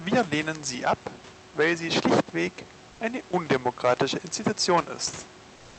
Wir lehnen sie ab, weil sie schlichtweg eine undemokratische Institution ist.